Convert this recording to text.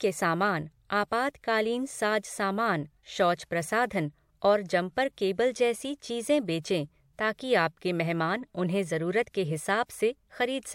के सामान, आपातकालीन साज सामान, शौच प्रसाधन और जम्पर केबल जैसी चीज़ें बेचें ताकि आपके मेहमान उन्हें जरूरत के हिसाब से खरीद